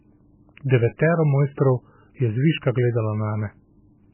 Devetero mojstrov je zviška gledalo name.